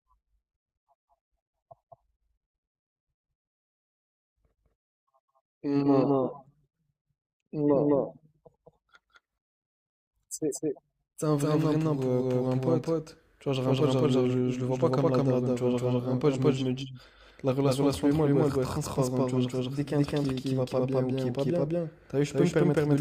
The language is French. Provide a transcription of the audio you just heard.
Non, non. C'est C'est un vrai nain pour, euh, pour un pote. Tu vois, genre un pote, genre, le- je, je le vois pas comme la daronne. Tu vois, genre un, un pote, je me dis, la relation entre lui et moi, elle doit être transparente. Tu vois, genre, dès qu'il y a un truc qui, qui va pas bien ou qui est pas bien, t'as vu, je peux me permettre